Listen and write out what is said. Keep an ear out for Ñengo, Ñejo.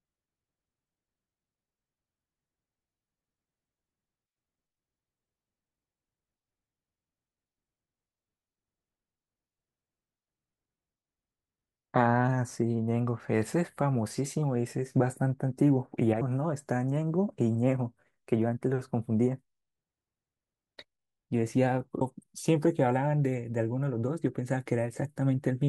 Ah, sí, Ñengo. Ese es famosísimo, ese es bastante antiguo. Y hay dos, ¿no? Está Ñengo y Ñejo, que yo antes los confundía. Yo decía, yo siempre que hablaban de, de alguno de los dos, yo pensaba que era exactamente el